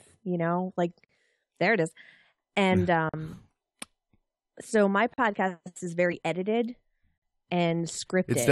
you know? Like there it is. And um so my podcast is very edited and scripted. It's